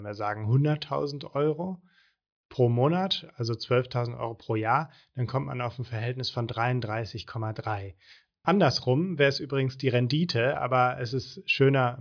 wir sagen 100.000 Euro pro Monat, also 12.000 Euro pro Jahr, dann kommt man auf ein Verhältnis von 33,3. Andersrum wäre es übrigens die Rendite, aber es ist schöner,